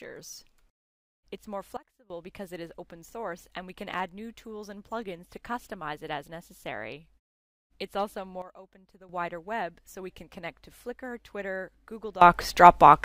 features. It's more flexible because it is open source and we can add new tools and plugins to customize it as necessary. It's also more open to the wider web so we can connect to Flickr, Twitter, Google Docs, Dropbox,